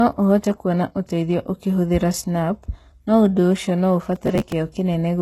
ũhote kuona ũteithio ũkĩhũthĩra Snap, no ũndũ ũcio no ũbatare kĩyo kĩnene